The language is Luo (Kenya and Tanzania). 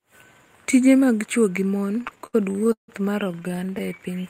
Tije mag chwo gi mon kod wuoth mar oganda e piny